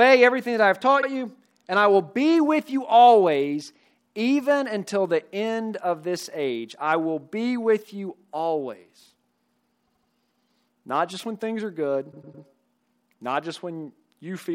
obey everything that I have taught you and I will be with you always, even until the end of this age. I will be with you always. Not just when things are good, not just when you feel